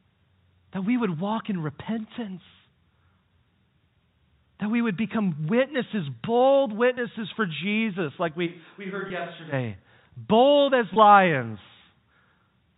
that we would walk in repentance, that we would become witnesses, bold witnesses for Jesus, like we, we heard yesterday, bold as lions